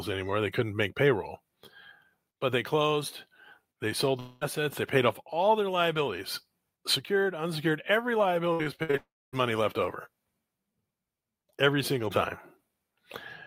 anymore. They couldn't make payroll, but they closed. They sold assets. They paid off all their liabilities, secured, unsecured. Every liability was paid, money left over. Every single time.